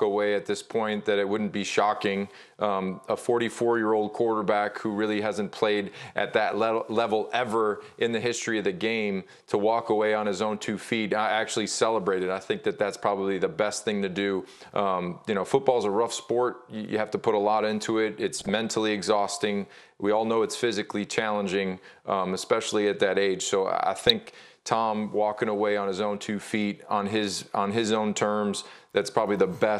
away at this point, that it wouldn't be shocking. Um, a 44 year old quarterback who really hasn't played at that le- level ever in the history of the game to walk away on his own two feet, I uh, actually celebrated. I think that that's probably the best thing to do. Um, you know, football's a rough sport. You have to put a lot into it. It's mentally exhausting. We all know it's physically challenging, um, especially at that age. So I think Tom walking away on his own two feet on his on his own terms. That's probably the best